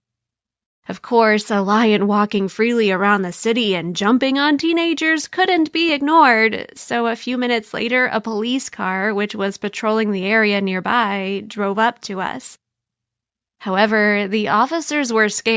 Of course, a lion walking freely around the city and jumping on teenagers couldn't be ignored, so a few minutes later, a police car, which was patrolling the area nearby, drove up to us. However, the officers were scared